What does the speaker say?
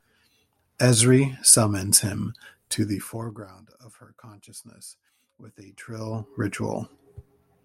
Ezri summons him to the foreground of her consciousness with a Trill ritual.